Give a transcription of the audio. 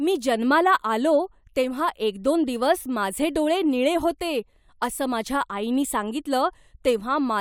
मी जन्माला आलो तेव्हा एक दोन दिवस माझे डोळे निळे होते असं माझ्या आईनी सांगितलं तेव्हा